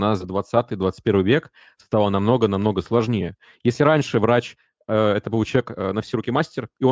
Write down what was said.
она за 20-21 век стала намного-намного сложнее. Если раньше врач э, это был человек э, на все руки мастер, и он